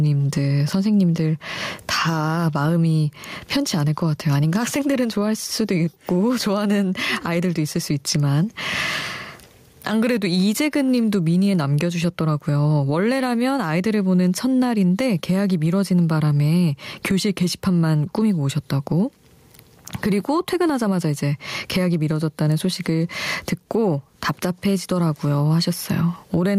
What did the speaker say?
학부모님들, 선생님들 다 마음이 편치 않을 것 같아요. 아닌가? 학생들은 좋아할 수도 있고 좋아하는 아이들도 있을 수 있지만 안 그래도 이재근 님도 미니에 남겨주셨더라고요. 원래라면 아이들을 보는 첫날인데 계약이 미뤄지는 바람에 교실 게시판만 꾸미고 오셨다고. 그리고 퇴근하자마자 이제 계약이 미뤄졌다는 소식을 듣고 답답해지더라고요 하셨어요. 올해는